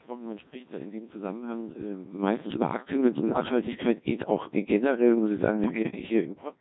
angesprochen, man spricht da in dem Zusammenhang äh, meistens über Aktien, wenn es um Nachhaltigkeit geht. Auch generell muss ich sagen, ja, wir hier im